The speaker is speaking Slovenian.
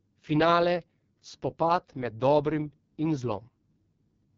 finale, spopad med dobrim in zlom.